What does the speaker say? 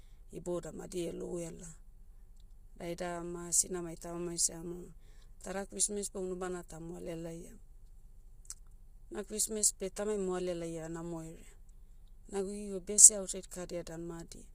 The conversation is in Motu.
ibouda madi elou ela. Daida ama sinamai tamamai seamaoro, tada christmas beh unubana tamoale laiam. Na christmas beh tame moale laia namo herea. Nago io bese outside kadia dan madi,